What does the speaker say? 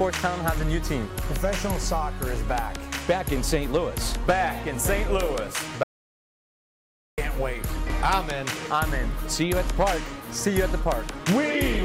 sports town has a new team. Professional soccer is back. Back in St. Louis. Back in St. Louis. Back can't wait. I'm in. I'm in. See you at the park. See you at the park. We